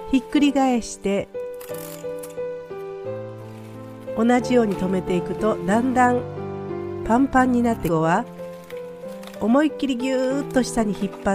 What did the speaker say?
ひっくり返して同じように留めていくとだんだんパンパンになって後は思いっきりぎゅーっと下に引っ張